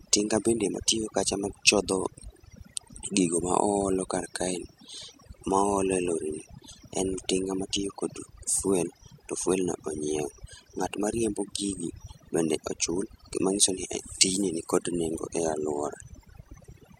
Tinga bende matiyo kacha machodho gigi maoolo kar kae ni, maolo e lorini, en tinga matiyo kod fuel, to fuel no onyiew. Ng'at mariembo gigi bende ochul. Gi manyiso tijni ni kod nego e aluora.